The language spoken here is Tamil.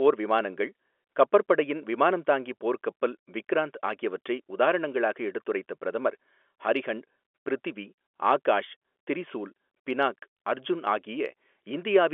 போர் விமானங்கள், கப்பற்படையின் விமானம் தாங்கி போர்க்கப்பல் விக்ராந்த்ஆகியவற்றை உதாரணங்களாக எடுத்துரைத்த பிரதமர் அரிஹண்ட், பிருத்வி, ஆகாஷ், திரிசூல், பினாக், அர்ஜுன் ஆகிய இந்தியாவின்